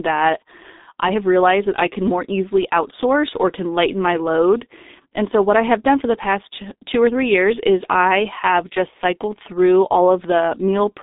that I have realized that I can more easily outsource or can lighten my load. And so, what I have done for the past two or three years is I have just cycled through all of the meal